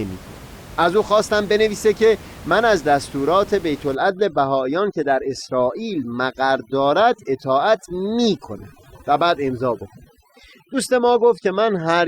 نمیکنه از او خواستم بنویسه که من از دستورات بیت العدل بهایان که در اسرائیل مقر دارد اطاعت می کنم و بعد امضا بکنه دوست ما گفت که من هرگز